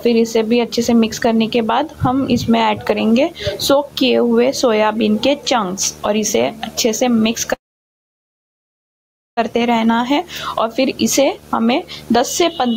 फिर इसे भी अच्छे से मिक्स करने के बाद हम इसमें ऐड करेंगे सोक किए हुए सोयाबीन के चंक्स और इसे अच्छे से मिक्स करते रहना है और फिर इसे हमें 10 से